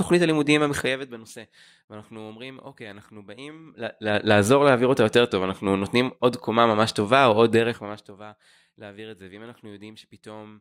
תוכנית הלימודים המחייבת בנושא. ואנחנו אומרים, אוקיי, אנחנו באים ל, ל, לעזור להעביר אותה יותר טוב, אנחנו נותנים עוד קומה ממש טובה, או עוד דרך ממש טובה להעביר את זה. ואם אנחנו יודעים שפתאום